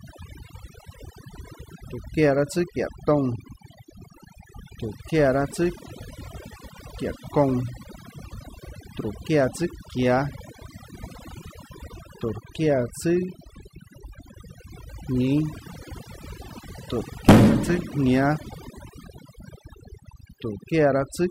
tórå çiáã tsùâ çiáâ kounã, tórå çiáã tsùâ çiáã, tórå çiáã tsùâ ñínâ, tórå çiáã tsùâ jñánâ, tórå çiáã tsùâ